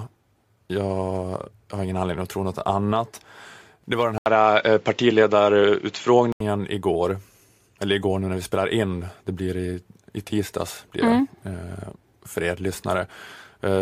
Jag har ingen anledning att tro något annat. Det var den här partiledarutfrågningen igår, eller igår nu när vi spelar in, det blir i, i tisdags blir det, mm. för er lyssnare.